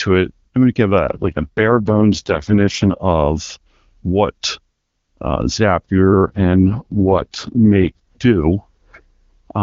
it, I'm going to give a like a bare bones definition of what uh, Zapier and what Make do.